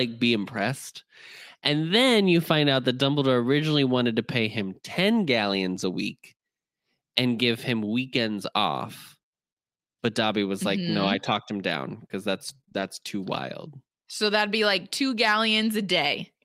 like be impressed. And then you find out that Dumbledore originally wanted to pay him 10 galleons a week and give him weekends off. But Dobby was like, mm-hmm. "No, I talked him down because that's that's too wild." So that'd be like 2 galleons a day